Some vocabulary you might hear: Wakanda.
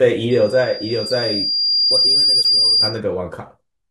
被遗留在遗留在外，因为那个时候他那个瓦卡